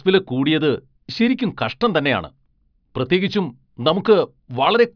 വില കൂടിയത് ശരിക്കും കഷ്ടം തന്നെയാണ്, പ്രത്യേകിച്ചും നമുക്ക് വളരെ